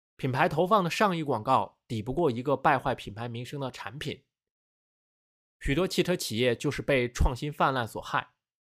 品牌投放的上亿广告，抵不过一个败坏品牌名声的产品。许多汽车企业就是被创新泛滥所害，